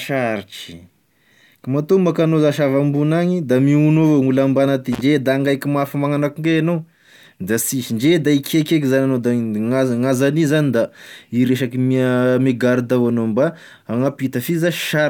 sarotry, k'matoa manko anao zash avy ambogny agny da miogno avao gn'olo ambagny aty, ndre da hangaiky mafy magnano anko nge anao da sisy, ndre da hikaikay zany anao da in, gn'aza agny zany da iresaka ami a- ame garda avao anao mba hanampita, f'izy zash sarotry